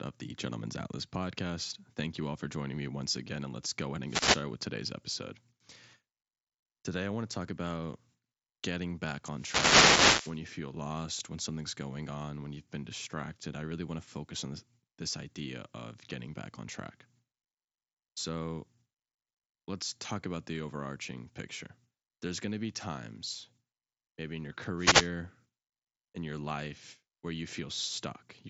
of the Gentleman's Atlas podcast. Thank you all for joining me once again, and let's go ahead and get started with today's episode. Today, I want to talk about getting back on track when you feel lost, when something's going on, when you've been distracted. I really want to focus on this, this idea of getting back on track. So, let's talk about the overarching picture. There's going to be times, maybe in your career, in your life, where you feel stuck,